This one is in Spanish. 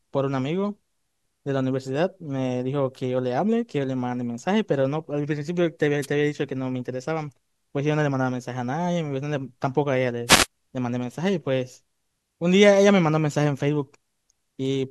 por un amigo. de la universidad me dijo que yo le hable, que yo le mande mensaje, pero no, al principio te, había te había dicho que no me interesaban. Pues yo no le mandaba mensaje a nadie, pues, no le- tampoco a ella le, le mandé mensaje. Y pues un día ella me mandó mensaje en Facebook y